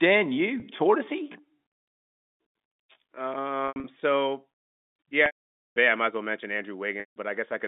Dan, you, Tortoisey? Um, so yeah, Bay, I might as well mention Andrew Wiggins, but I guess I could